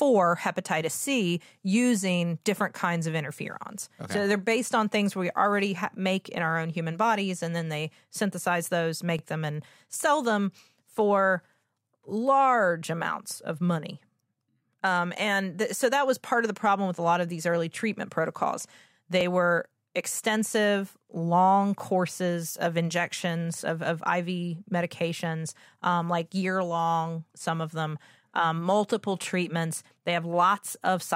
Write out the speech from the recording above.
for hepatitis C using different kinds of interferons. Okay. So they're based on things we already ha- make in our own human bodies and then they synthesize those, make them, and sell them for large amounts of money um, and th- so that was part of the problem with a lot of these early treatment protocols. They were extensive, long courses of injections of, of IV medications, um, like year long, some of them, um, multiple treatments. They have lots of side